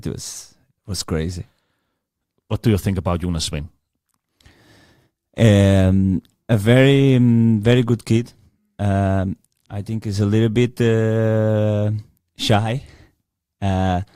was was crazy. What do you think about Jonas Wind? Um, a very um, very good kid. Um, I think he's a little bit uh, shy. Uh,